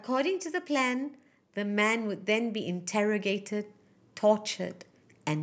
according to the plan the man would then be interrogated tortured and